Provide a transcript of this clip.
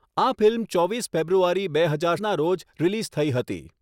આ ફિલ્મ ચોવીસ ફેબ્રુઆરી બે હજાર સત્તરના રોજ રિલીઝ થઈ હતી.